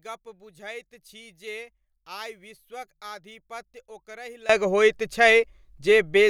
गप बुझैत छी जे आइ विश्वक आधिपत्य ओकरहि लग होइत छै जे